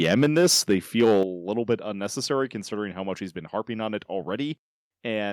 in this. They feel a little bit unnecessary considering how much he's been harping on it already.